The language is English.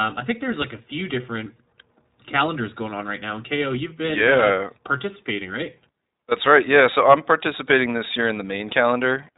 Um, I think there's like a few different calendars going on right now. And KO, you've been uh, yeah. uh, participating, right? That's right. Yeah. So I'm participating this year in the main calendar.